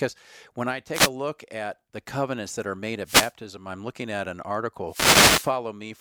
when I take a look at the covenants that are made at baptism, I'm looking at an article, Come Follow Me